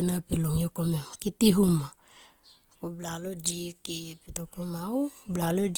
ena pe long yo komia ke ti no ma. Ko blalo die ke peta mung komia ma u blalo